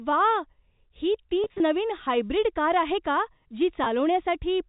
व्वा! ही तीच नवीन हायब्रिड कार आहे का जी चालवण्यासाठी